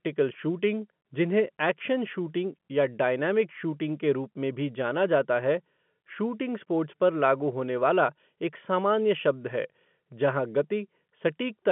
practical shooting, जिन्हें action shooting या dynamic shooting के रूप में भी जाना जाता है, शूटिंग स्पोर्ट्स पर लागू होने वाला एक सामान्य शब्द है जहाँ गति सटीकता